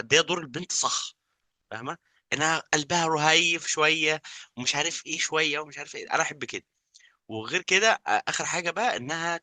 مؤديه دور البنت صح فاهمه انها قلبها رهيف شويه ومش عارف ايه شويه ومش عارف ايه انا احب كده وغير كده آه، اخر حاجه بقى انها